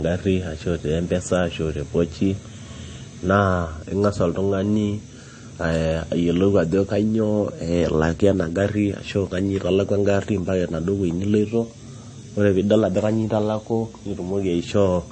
tengarri ashu te mpesa ashu te pochi naa ing'as oltung'ani ayiolou ajo kanyioo elaki ena garri ashu kanyio italaku engarri mpaka enaduo wueji niloito ore piidol ajo kanyioo italaku nitumoki aishoo